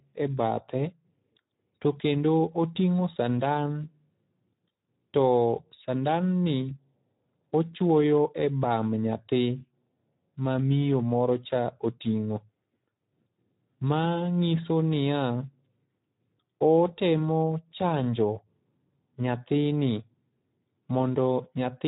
e bathe, to kendo oting'o sandan. To sandanni, ochwoyo e bamb nyathi ma miyo moro cha oting'o. Ma nyiso niya, otemo chanjo nyathini mondo